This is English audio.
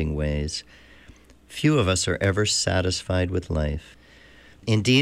ways, few of us are ever satisfied with life. Indeed,